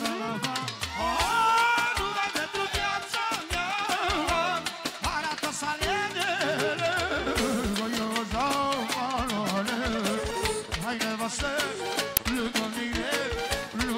hai nevastă Lângă mine